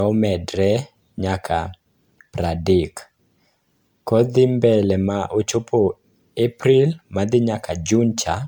omedre nyaka pradek. kodhi mbele ma ochopo epril madhi nyaka jun cha